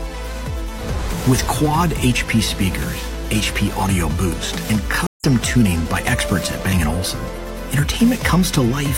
With quad HP speakers, HP Audio Boost, and custom tuning by experts at Bang & Olufsen, entertainment comes to life